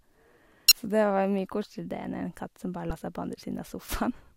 Så det var jo mye koseligere dét enn en katt som bare la seg på andre siden av sofaen.